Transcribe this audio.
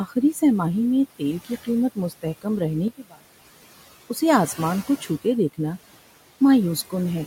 آخری سہ ماہی میں تیل کی قیمت مستحکم رہنے کے بعد اسے آسمان کو چھوتے دیکھنا مایوس کن ہے۔